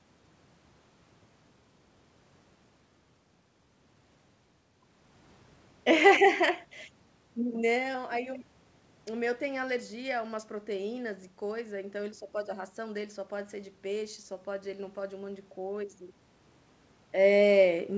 Não, aí o o meu tem alergia a umas proteínas e coisa, então ele só pode a ração dele só pode ser de peixe, só pode ele não pode um monte de coisa. É,